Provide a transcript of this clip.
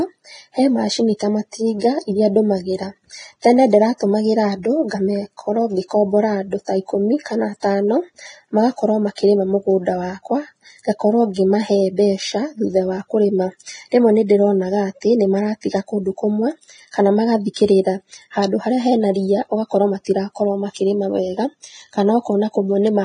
he macini ta matinga iria ndũmagĩra. Tene ndĩratũmagĩra andũ ngame, ngakorwo ngĩkombora andũ ta ikũmi kana atano magakorwo makĩrĩma mũgũnda wakwa, ngakorwo ngĩmahe mbeca thutha wa kũrĩma. Rĩmwe nĩndĩronaga ati nĩmaratiga kũndũ kũmwe kana magathikĩrĩra, handũ harĩa hena ria, ũgakora matirakorwo makĩrĩma wega kana ũkona kũmwe